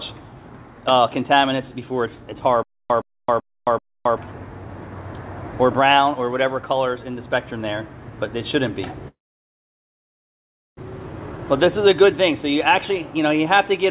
uh, contaminants before it's it's horrible, or brown, or whatever colors in the spectrum there. But it shouldn't be. But this is a good thing. So you actually, you know, you have to get